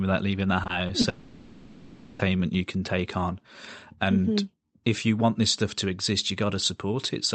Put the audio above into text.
without leaving the house, mm-hmm. entertainment you can take on. And mm-hmm. if you want this stuff to exist, you got to support it.